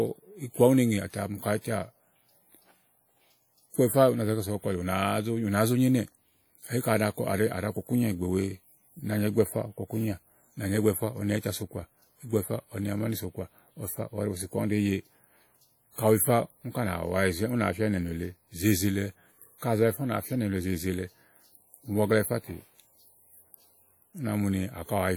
ikuà ú ne ŋè à tà mi kɔ àyítiàà ígbɔ úni yi fá ú nà zá kɛsòo ɔkɔ̀kɔ̀ lèe ù nàáá zó nyo ínɛ̀ɛ̀. gàké kayi à ɖa kɔ ikúnyià ìgbè wèe nàanyà ígbɔ ɔwɔ yifáà ɔwɔ kɔ ikunyià nàanyà ígbɔ ɔwɔ yifáà ɔwɔ ni àyítabi so kɔà ígbɔ ɔwɔ yifáà ɔwɔ ni amánì so kɔà ígbɔ ɔwɔ yifáà ɔwɔ ɖi bɔ̀sì kɔà úni ɖèé ye ka ù yifáà úni ká nà wa zèe ánì nɛnù èle zézéelewɛ ka à zà yifáà ú nàá yifáà nɛ èle zézéele wɔ glèe yifá tè, ú nàá mu ni ɔwɛ ká àá